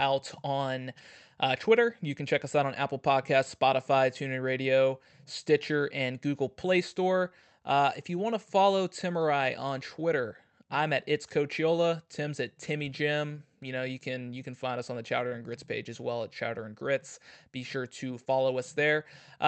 out on uh, Twitter. You can check us out on Apple Podcasts, Spotify, TuneIn Radio, Stitcher, and Google Play Store. Uh, if you want to follow Timurai on Twitter, I'm at It's Coachiola. Tim's at Timmy Jim. You know, you can you can find us on the Chowder and Grits page as well at Chowder and Grits. Be sure to follow us there. Uh,